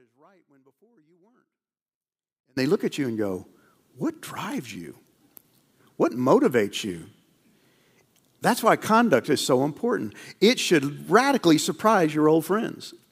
they look at you and go, What drives you? What motivates you? That's why conduct is so important. It should radically surprise your old friends